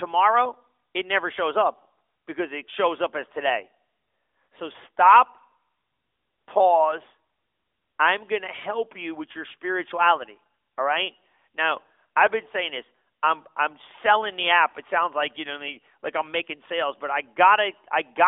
tomorrow, it never shows up because it shows up as today. So stop, pause. I'm going to help you with your spirituality. All right? Now, I've been saying this. I'm, I'm selling the app. It sounds like you know like I'm making sales, but I gotta I gotta